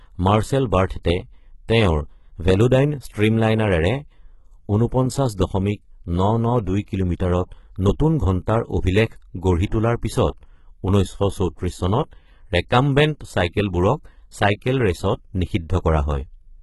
Marshal বাৰ্থেটে তেওঁৰ Velodyne ষ্ট্ৰীমলাইনাৰেৰে ৪৯.৯৯২ কিলোমিটাৰত নতুন ঘণ্টাৰ অভিলেখ গঢ়ি তোলাৰ পিছত ১৯৩৪ চনত ৰেকাম্বেণ্ট চাইকেলবোৰক চাইকেল ৰেচত নিষিদ্ধ কৰা হয়।